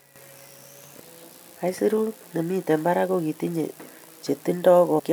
isurut nemiten barak kokitiny che tindo kot